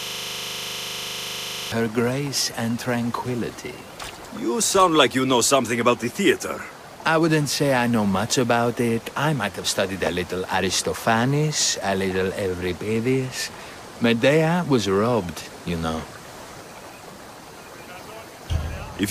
her grace and tranquility. You sound like you know something about the theater. I wouldn't say I know much about it. I might have studied a little Aristophanes, a little Euripides. Medea was robbed, you know. If